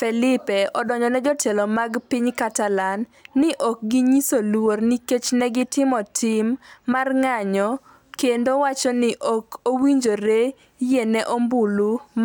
Felipe, odonjone jotelo mag piny Catalan ni ok ginyiso luor nikech ne gitimo tim mar ng'anjo kendo wacho ni ok owinjore yiene ombulu